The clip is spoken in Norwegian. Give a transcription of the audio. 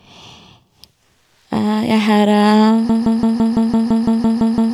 Jeg har